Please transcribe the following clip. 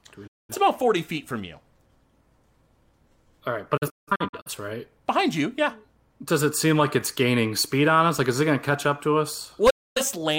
Do we about 40 feet from you. All right, but it's behind us, right? Behind you, yeah. Does it seem like it's gaining speed on us? Like, is it going to catch up to us? Well, just landed